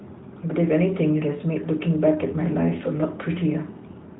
but if anything it has made looking back at my life a lot prettier